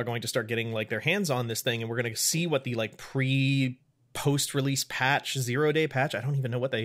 are going to start getting like their hands on this thing and we're going to see what the like pre post release patch zero day patch i don't even know what they